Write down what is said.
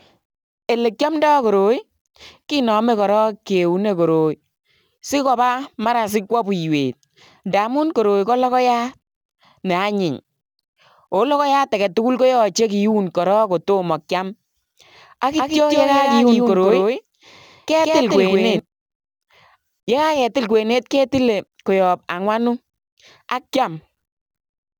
Elekiomdo koroi kinome korong kiunee sikobaa maran sikwo buiwet ndamun koroi kologoiyat neanyin oo logoyat aketugul kotoche kiun korong kotomo kiam ak ition yekokiun koroi ketil kwenet yekaketil kwenet ketile koyob angwanu ak kiam.